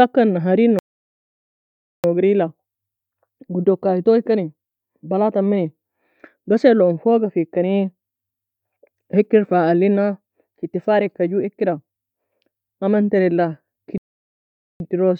Esaka en nahari nouge re la gudo ka a toy kani بلاط a mmani ghasie elon foga fe kani hikr fa alina kity far eka jou akira amn tery la kidirosa